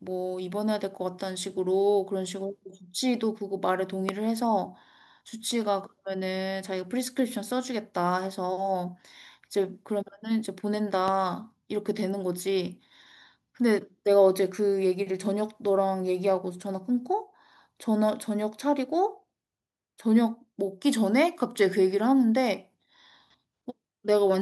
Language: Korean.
뭐 입원해야 될 것 같다는 식으로 그런 식으로 주치의도 그거 말에 동의를 해서 주치의가 그러면은 자기가 프리스크립션 써주겠다 해서 이제 그러면은 이제 보낸다 이렇게 되는 거지. 근데 내가 어제 그 얘기를 저녁 너랑 얘기하고 전화 끊고 전화 저녁 차리고 저녁 먹기 전에 갑자기 그 얘기를 하는데 내가